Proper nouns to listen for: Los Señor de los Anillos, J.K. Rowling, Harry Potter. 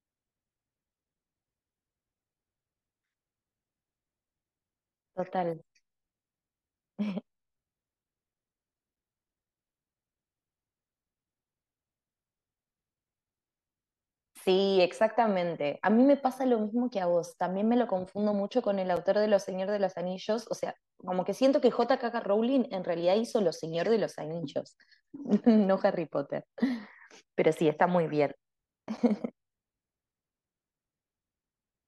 Total. Sí, exactamente. A mí me pasa lo mismo que a vos. También me lo confundo mucho con el autor de Los Señor de los Anillos. O sea, como que siento que J.K. Rowling en realidad hizo Los Señor de los Anillos, no Harry Potter. Pero sí, está muy bien.